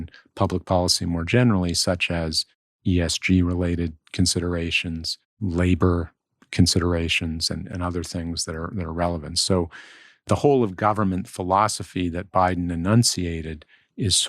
public policy more generally, such as ESG related considerations, labor considerations and, and other things that are that are relevant. So the whole of government philosophy that Biden enunciated is